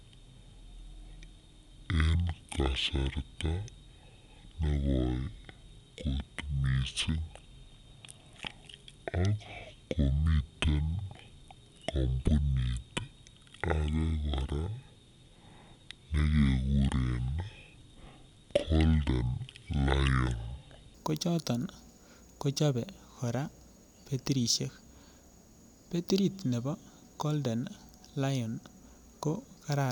en kasarta negoi kot missing ak komiten kompunit ake Koraa nekekuren Golden Lion ko choton nii kochob Koraa batirishek, batirit nebo Golden Lion niiko kararan